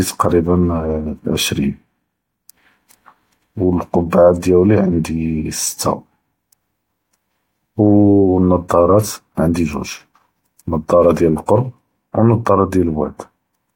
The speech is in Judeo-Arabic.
תכריבא עשרין, ו אלכבעות ענדי סתה, ו אלנזאראת ענדי זוג, נזארה דיאל אלקרב ו נזארה דיאל אלב’עד,